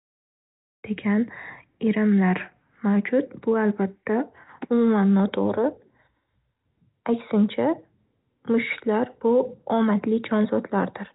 tugamaydi degan irimlar mavjud. Bu albatta umuman noto'g'ri, aksincha, mushuklar bu omadli jonzotlardir.